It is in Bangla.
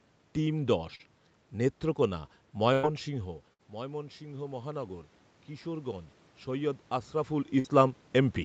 টিম দশ, নেত্রকোনা, ময়মনসিংহ, ময়মনসিংহ মহানগর, কিশোরগঞ্জ, সৈয়দ আশরাফুল ইসলাম এমপি